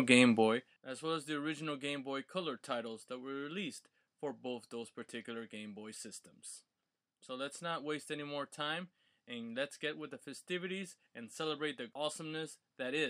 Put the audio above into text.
Game Boy as well as the original Game Boy Color titles that were released for both those particular Game Boy systems. So let's not waste any more time and let's get with the festivities and celebrate the awesomeness that